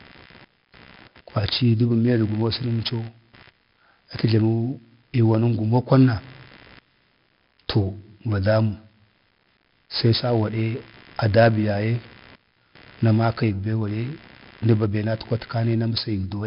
kwaci dəban miya da gumosərənmco atə jlama iiwanən gumookwan na to, va damu se sawgade adabəktəra yaye na makayək bewade nə ba ben atkwatkane na na məsayig